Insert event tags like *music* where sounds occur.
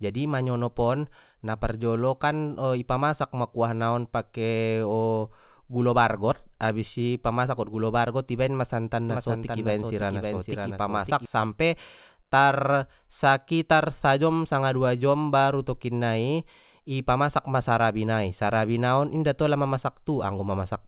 jadi manyonop on na parjolokan i pamasak ma kuah na on pake *hesitation* gulo bargot abis i pamasak dot gulo bargot ibaen ma santan na sotik ibaen sirana sotik i pamasak sampe tar sakitar sajom sanga dua jom baru tokinnai i pamasak ma sarabi nai sarabi naon inda tola ma masak tu anggo ma masak